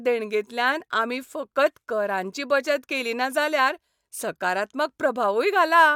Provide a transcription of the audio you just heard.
देणगेंतल्यान आमी फकत करांची बचत केलीना जाल्यार सकारात्मक प्रभावूय घाला!